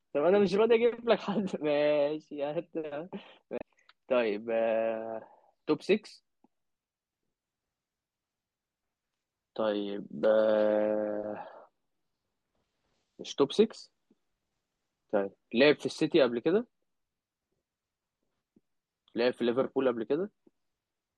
طب انا مش راضي اجيب لك حد ماشي هات طيب آه توب 6 طيب آه مش توب 6 طيب لعب في السيتي قبل كده لعب في ليفربول قبل كده